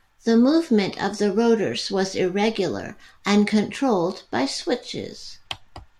The movement of the rotors was irregular and controlled by switches.